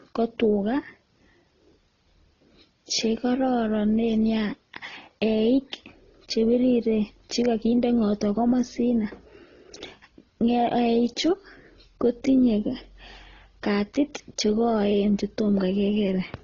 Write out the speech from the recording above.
ko tuga che kororonen nyaa. Eik che biriren che koginde ng'otwa komosino. Eichu ko tinye katuswek che koen che tom kai kegeere.